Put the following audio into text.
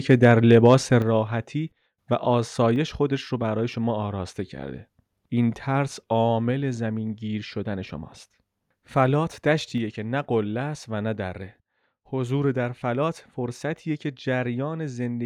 که در لباس راحتی و آسایش خودش رو برای شما آراسته کرده این ترس عامل زمینگیر شدن شماست فلات دشتیه که نه قله است و نه دره حضور در فلات فرصتیه که جریان زندگی